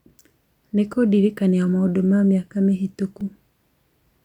nĩ kũndirikania maũndũ ma mĩaka mĩhĩtũku